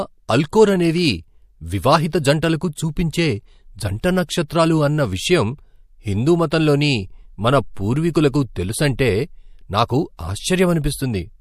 అల్కోర్ అనేవి వివాహిత జంటలకు చూపించే జంట నక్షత్రాలు అన్న విషయం హిందూ మతంలోని మన పూర్వీకులకు తెలుసంటే నాకు ఆశ్చర్యమనిపిస్తుంది.